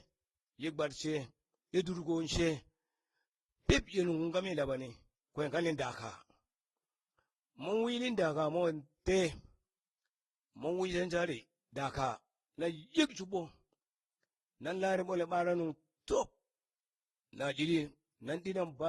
ye gbat she ye durkon she pip ye nunghuŋ kami dabani kwen kanin daka mon wilin daka mo te mon wi shanshari daka na yik shuɓɓo nan lare ɗwele ɓaranung top na ɗili, nan ɗi nan ba